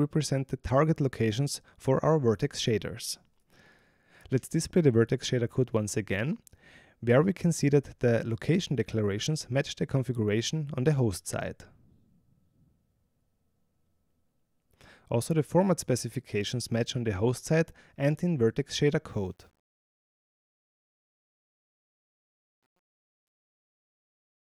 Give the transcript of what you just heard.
represent the target locations for our vertex shaders. Let's display the vertex shader code once again, where we can see that the location declarations match the configuration on the host side. Also the format specifications match on the host side and in Vertex shader code. We just need to pay attention that the offsets